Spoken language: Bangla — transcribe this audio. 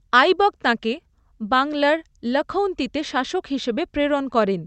আইবক তাঁকে বাংলার লখউনতিতে শাসক হিসেবে প্রেরণ করেন।